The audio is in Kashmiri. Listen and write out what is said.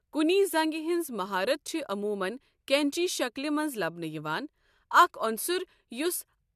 کُنی زنٛگہِ ہٕنٛز مہارت چھِ عموٗمَن قینچی شکلہِ منٛز لَبنہٕ یِوان، اکھ عنصر یُس